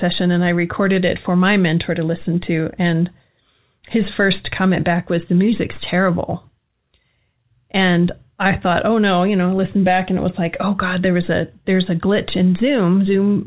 session and I recorded it for my mentor to listen to and his first comment back was the music's terrible. And I thought, oh no, you know, listen back and it was like, oh God, there was a there's a glitch in Zoom. Zoom